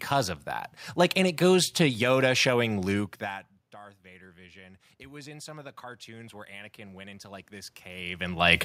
because of that. Like and it goes to Yoda showing Luke that Darth Vader vision. It was in some of the cartoons where Anakin went into like this cave and like